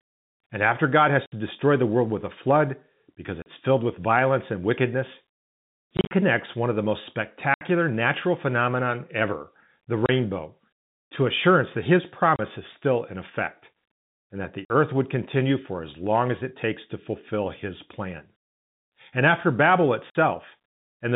And after God has to destroy the world with a flood because it's filled with violence and wickedness, he connects one of the most spectacular natural phenomenon ever, the rainbow, to assurance that his promise is still in effect and that the earth would continue for as long as it takes to fulfill his plan. And after Babel itself and the